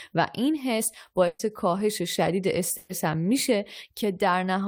و این حس باعث کاهش شدید استرس هم میشه که در نهایت